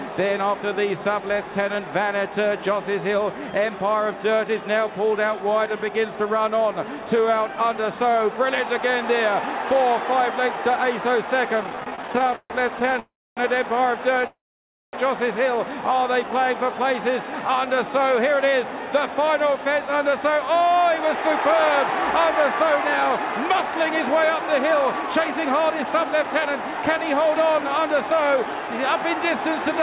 then after the sub-lieutenant Vanatur Josses Hill Empire of Dirt is now pulled out wide and begins to run on two out Un de Sceaux brilliant again there four five lengths to Aso second sub-lieutenant and Empire of dirt josses Hill. Are they playing for places under so? Here it is, the final fence Un de Sceaux. Oh, he was superb Un de Sceaux now, muscling his way up the hill, chasing hard his sub lieutenant. Can he hold on Un de Sceaux? Up in distance